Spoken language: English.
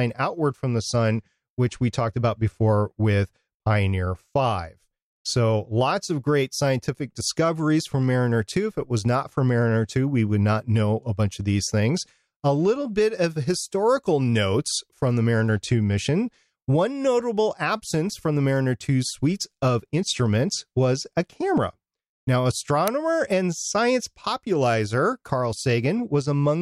outward from the sun, which we talked about before with Pioneer 5. So, lots of great scientific discoveries from Mariner 2. If it was not for Mariner 2, we would not know a bunch of these things. A little bit of historical notes from the Mariner 2 mission. One notable absence from the Mariner 2 suite of instruments was a camera. Now, astronomer and science popularizer Carl Sagan was among